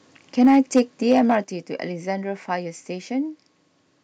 can I take the M R T to Alexandra Fire Station